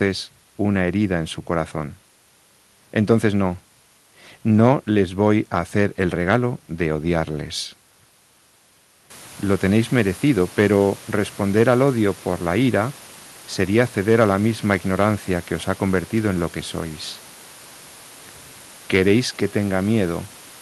una herida en su corazón. Entonces no, no les voy a hacer el regalo de odiarles. Lo tenéis merecido, pero responder al odio por la ira sería ceder a la misma ignorancia que os ha convertido en lo que sois queréis que tenga miedo,